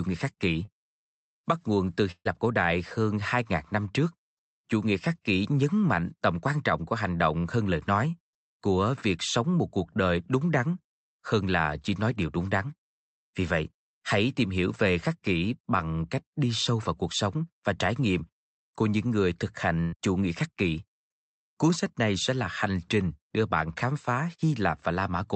nghĩa khắc kỷ. Bắt nguồn từ Hy Lạp cổ đại hơn 2.000 năm trước, chủ nghĩa khắc kỷ nhấn mạnh tầm quan trọng của hành động hơn lời nói, của việc sống một cuộc đời đúng đắn hơn là chỉ nói điều đúng đắn. Vì vậy, hãy tìm hiểu về khắc kỷ bằng cách đi sâu vào cuộc sống và trải nghiệm của những người thực hành chủ nghĩa khắc kỷ Cuốn sách này sẽ là hành trình đưa bạn khám phá Hy Lạp và La Mã cổ